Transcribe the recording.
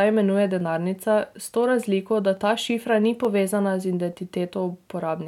imenuje denarnica, s to razliko, da ta šifra ni povezana z identiteto uporabnika.